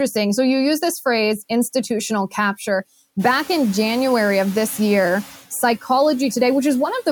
interesting. So you use this phrase institutional capture back in January of this year. Psychology Today, which is one of the